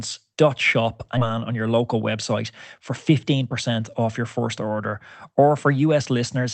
pillarperformance.shop and ROADMAN on your local website for 15% off your first order. Or for US listeners,